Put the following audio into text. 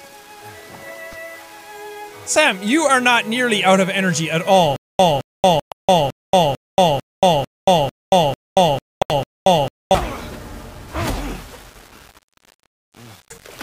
Sam, you are not nearly out of energy at all.